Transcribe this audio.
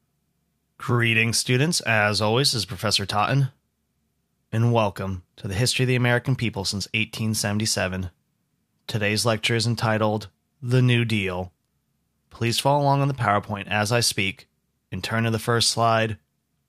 Greetings, students. As always, is Professor Totten, and welcome to the History of the American People since 1877. Today's lecture is entitled The New Deal. Please follow along on the PowerPoint as I speak and turn to the first slide